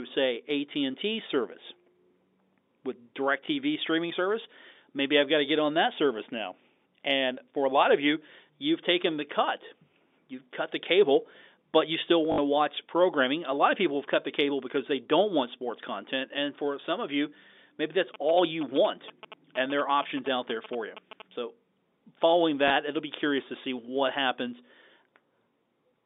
say AT&T service with DirecTV streaming service maybe I've got to get on that service now and for a lot of you you've taken the cut you've cut the cable but you still want to watch programming a lot of people have cut the cable because they don't want sports content and for some of you maybe that's all you want and there are options out there for you so following that it'll be curious to see what happens